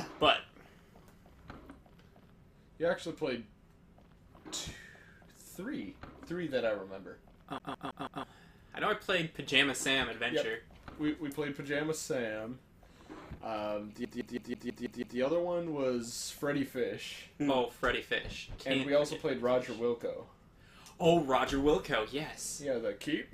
But you actually played two, three, three that I remember. Oh, I know I played Pajama Sam Adventure. Yep. We we played Pajama Sam. Um, the other one was Freddi Fish. Oh, Freddi Fish. Can't and we also played Roger Wilco. Oh, Roger Wilco, yes. Yeah, the keep